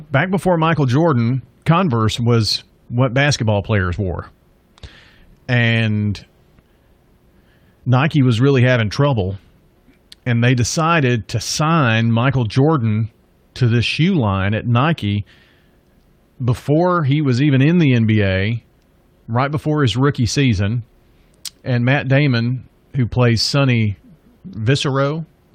back before Michael Jordan, Converse was what basketball players wore, and Nike was really having trouble, and they decided to sign Michael Jordan to the shoe line at Nike before he was even in the NBA right before his rookie season, and Matt Damon, who plays Sonny Viscero